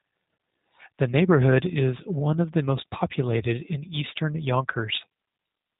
This neighborhood is one of the most populated in eastern Yonkers.